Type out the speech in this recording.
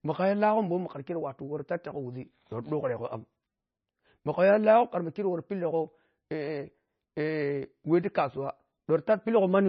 makhara yhe lahgho womi makhara ma woro siddgh wiʒi dhanwara dhungurgho am makha yha lahgho khara ma pill-gha wah ti kasuwa dhwara sat pillagh manniwah